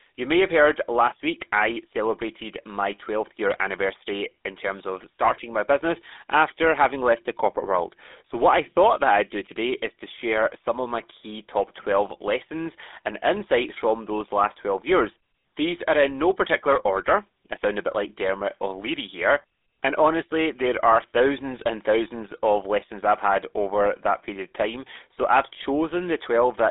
you may have heard last week I celebrated my 12th year anniversary in terms of starting my business after having left the corporate world. So, what I thought that I'd do today is to share some of my key top 12 lessons and insights from those last 12 years. These are in no particular order. I sound a bit like Dermot O'Leary here. And honestly, there are thousands and thousands of lessons I've had over that period of time. So I've chosen the 12 that